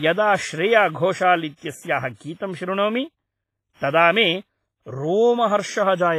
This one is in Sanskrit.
यदा श्रेया घोषाल् इत्यस्याः गीतं श्रुणोमि तदा मे रोमहर्षः